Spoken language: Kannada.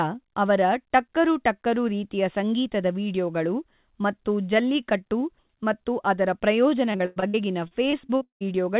ಅವರ ಟಕ್ಕರು ಟಕ್ಕರು ರೀತಿಯ ಸಂಗೀತದ ವೀಡಿಯೊಗಳು ಮತ್ತು ಜಲ್ಲಿಕಟ್ಟು ಮತ್ತು ಅದರ ಪ್ರಯೋಜನಗಳ ಬಗೆಗಿನ ಫೇಸ್‌ಬುಕ್ ವೀಡಿಯೊಗಳು